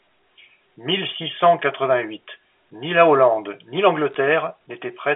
mille six cent quatre-vingt-huit Ni la Hollande, ni l'Angleterre, n'étaient prêtes